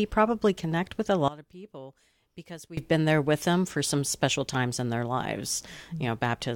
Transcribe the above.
probably connect with a lot of people because we've been there with them for some special times in their lives mm-hmm. you know baptisms